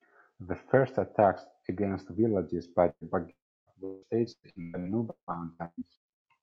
The first attacks against villages by the Baggara were staged in the Nuba Mountains.